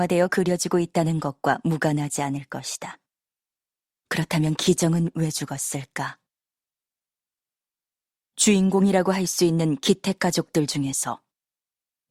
그려지고 있다는 것과 무관하지 않을 것이다. 그렇다면 기정은 왜 죽었을까? 주인공이라고 할 수 있는 기택 가족들 중에서